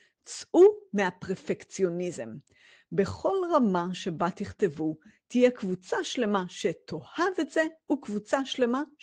צאו מהפרפקציוניזם. בכל רמה שבה תכתבו, תהיה קבוצה שלמה שתאהב את זה, וקבוצה שלמה